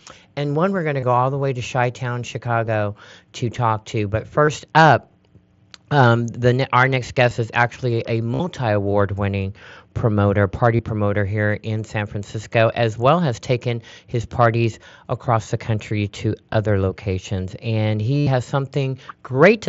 and one we're going to go all the way to Chi Town, Chicago, to talk to. But first up. Um, the, our next guest is actually a multi award winning promoter, party promoter here in San Francisco, as well has taken his parties across the country to other locations. And he has something great to